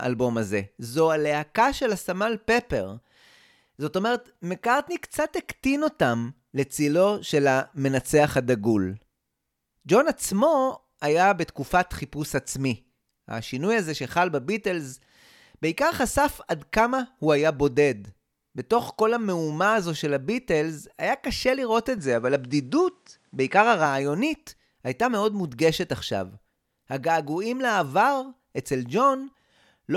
באלבום הזה. זו הלהקה של הסמל פפר. זאת אומרת, מקארטני קצת הקטין אותם לצילו של המנצח הדגול. ג'ון עצמו היה בתקופת חיפוש עצמי. השינוי הזה שחל בביטלס בעיקר חשף עד כמה הוא היה בודד. בתוך כל המהומה הזו של הביטלס, היה קשה לראות את זה, אבל הבדידות, בעיקר הרעיונית, הייתה מאוד מודגשת עכשיו. הגעגועים לעבר אצל ג'ון לא